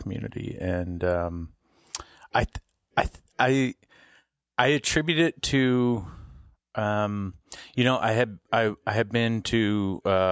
community, and um, I I I I attribute it to um, you know, I had I I had been to uh